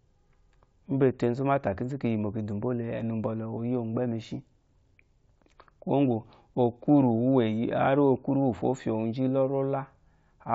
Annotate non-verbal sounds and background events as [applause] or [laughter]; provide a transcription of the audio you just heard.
Úmbà ete nzú, mátà kínzú ki yìmò kì dù mbó le, ɛnu mbɔlɛ, o yí ɔ mgbɛ́ mu eshí. Kwuwó ŋgwù [unintelligible] okwúrù úwùfo ǒ fyè wu zhíí, lɔ́rí lɔ́lá, ǎ